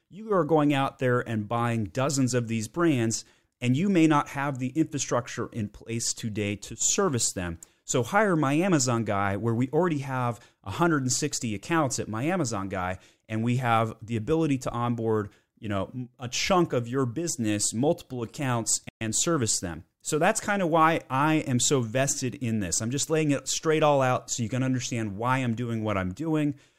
you are going out there and buying dozens of these brands, and you may not have the infrastructure in place today to service them. So hire my Amazon guy where we already have 160 accounts at my Amazon guy and we have the ability to onboard, you know, a chunk of your business, multiple accounts and service them. So that's kind of why I am so vested in this. I'm just laying it straight all out so you can understand why I'm doing what I'm doing.